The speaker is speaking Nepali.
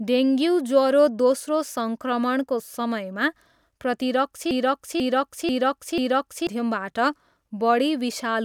डेङ्ग्यू ज्वरो दोस्रो सङ्क्रमणको समयमा प्रतिरक्षी माध्यमबाट बढी विषालु